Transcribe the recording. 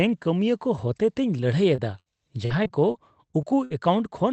bank ᱠᱟᱹᱢᱤᱭᱟᱹ ᱠᱚ ᱦᱚᱛᱮᱛᱮᱧ ᱞᱟᱹᱲᱦᱟᱹᱭ ᱮᱫᱟ ᱡᱟᱦᱟᱸᱭ ᱠᱚ ᱩᱠᱩ ᱮᱠᱟᱣᱩᱱᱴ ᱠᱷᱚᱱ